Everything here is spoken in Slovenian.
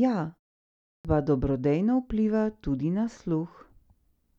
Ja, vadba dobrodejno vpliva tudi na sluh!